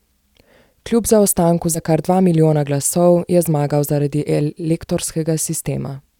Kljub zaostanku kar dva milijona glasov je zmagal zaradi elektorskega sistema.